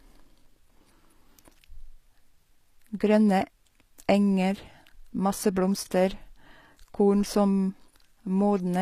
Grønne enger, masse blomster, korn som modner,